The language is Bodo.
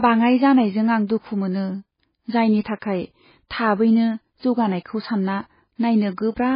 बाङाइ जानायजों आं दुखु मोनो, जायनि थाखाय थाबैनो जौगानायखौ सान्ना नायनो गोब्राब